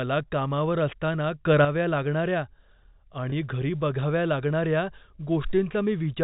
मला कामावर असताना कराव्या लागणाऱ्या आणि घरी बघाव्या लागणाऱ्या गोष्टींचा मी विचार